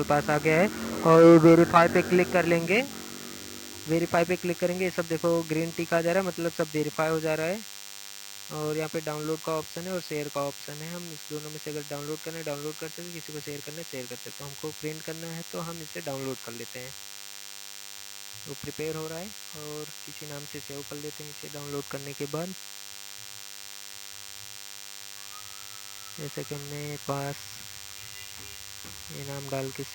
पास आ गया है और वेरीफाई पे क्लिक कर लेंगे वेरीफाई पे क्लिक करेंगे ये सब देखो ग्रीन टिक आ जा रहा है मतलब सब वेरीफाई हो जा रहा है और यहाँ पे डाउनलोड का ऑप्शन है और शेयर का ऑप्शन है हम उस दोनों में से अगर डाउनलोड करना है डाउनलोड कर सकते हैं किसी को शेयर करना है शेयर कर सकते हैं हमको प्रिंट करना है तो हम इसे डाउनलोड कर लेते हैं वो प्रिपेयर हो रहा है और किसी नाम से सेव कर लेते हैं इसे डाउनलोड करने के बाद जैसे कि हमने पास ये नाम डाल के सेव